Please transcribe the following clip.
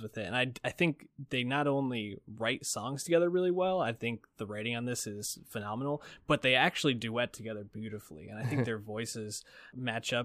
with it. And I, I think they not only write songs together really well, I think the writing on this is phenomenal, but they actually duet together beautifully. And I think their voices match